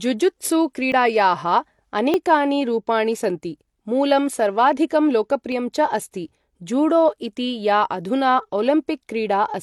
Jujutsu क्रीडायाः अनेकानि रूपाणि सन्ति, मूलं सर्वाधिकं लोकप्रियं च अस्ति जूडो इति, या अधुना ओलिम्पिक् क्रीडा अस्ति।